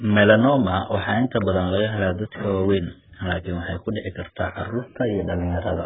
Melanoma waxaa inta badan laga helaa dadka waaweyn, laakiin waxay ku dhici kartaa carruurta iyo dhalinyarada.